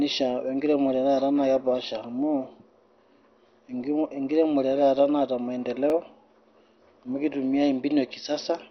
naa kepaasha amu enkiremore etata naata maendeloe amu kitumai mbinu ekisasa